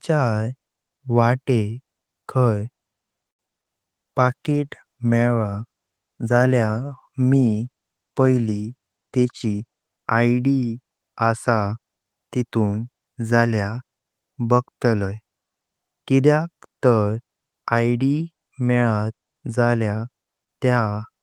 कोणाचें वाटेक खाय पाकिट मेवळा जाल्या मी पैली तेंची आयडी असा तीतूं जाल्या बगतलाय किद्याक तर आयड मळात जाल्या त्या